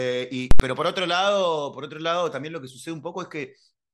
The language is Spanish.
Eh, y, pero por otro lado, por otro lado, también lo que sucede un poco es que